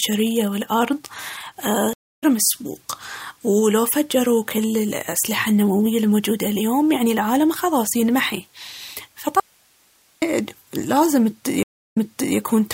البشرية والأرض غير مسبوق. ولو فجروا كل الأسلحة النووية الموجودة اليوم يعني العالم خلاص ينمحي. فطبعاً زين، لازم ت- يكون